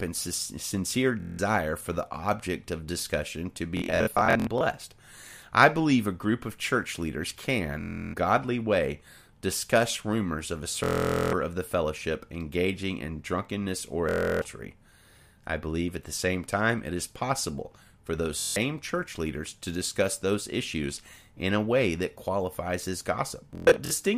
and sincere desire for the object of discussion to be edified and blessed. I believe a group of church leaders can, godly way, discuss rumors of a certain member of the fellowship engaging in drunkenness or adultery. I believe at the same time it is possible for those same church leaders to discuss those issues in a way that qualifies as gossip. What